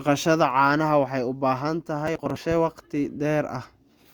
Dhaqashada caanaha waxay u baahan tahay qorshe wakhti dheer ah.